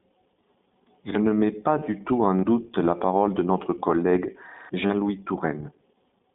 Je ne mets pas du tout en doute la parole de notre collègue Jean-Louis Touraine.